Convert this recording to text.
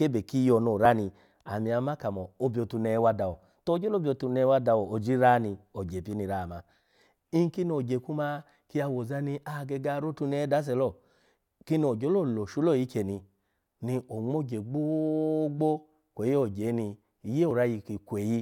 kebe kiyo no ora ni ami ya kamo obyo otunche wa dawo, to ogyolo byo otunehe wa dawo oji ra ni, ogye pini ra ma. Nkini ogye kuma ya woza ni agege ya rotu nehe dase lo kini ogyolo loshu lo ikyeni ni ongmo ogye gbo-gbo kwe ogye ni yo orayi kweyi